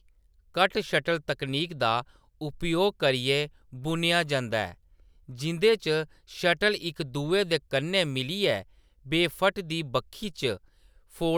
' cut shuttle तकनीक' दा उपयोग करियै बुनेआ जंदा ऐ, जिं'दे च शटल इक दुए दे कन्नै मिलियै वेफट दी बक्खी च फोड़ा